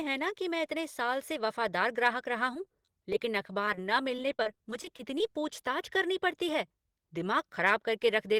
हैं न कि मैं इतने साल से वफ़ादार ग्राहक रहा हूँ लेकिन अखबार न मिलने पर मुझे कितनी पूछ ताछ करनी पड़ती है। दिमाग खराब करके रख देते